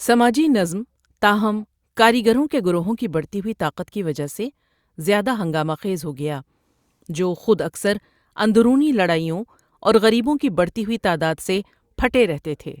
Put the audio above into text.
سماجی نظم، تاہم، کاریگروں کے گروہوں کی بڑھتی ہوئی طاقت کی وجہ سے زیادہ ہنگامہ خیز ہو گیا، جو خود اکثر اندرونی لڑائیوں اور غریبوں کی بڑھتی ہوئی تعداد سے پھٹے رہتے تھے۔